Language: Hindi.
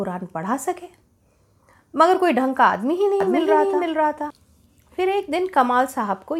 कुरान पढ़ा सके मगर कोई ढंग का आदमी ही नहीं मिल रहा था फिर एक दिन कमाल साहब को